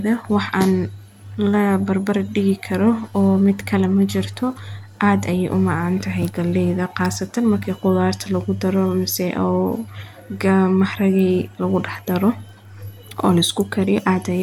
wax lala barbar dhigi karo majiro, aad aye u macan tahay. galleyda qas ahan marki qudarta lagu daro mise (maharage) lagu dare o la isku dhax kariyo — aad aye